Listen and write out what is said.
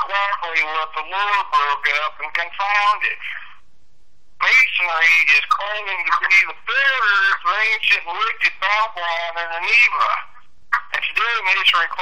exactly what the Lord broke up and confounded. Masonry is claiming to be the bearers of ancient wicked Babylon and Geneva claims